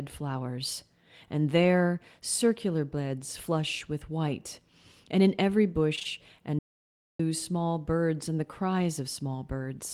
flowers, and there circular beds flush with white and in every bush and flew small birds and the cries of small birds.